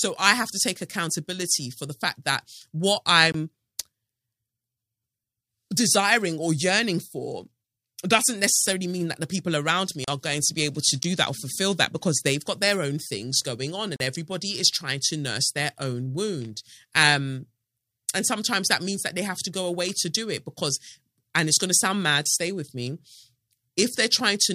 So I have to take accountability for the fact that what I'm desiring or yearning for doesn't necessarily mean that the people around me are going to be able to do that or fulfill that because they've got their own things going on and everybody is trying to nurse their own wound. Um, and sometimes that means that they have to go away to do it because, and it's going to sound mad, stay with me if they're trying to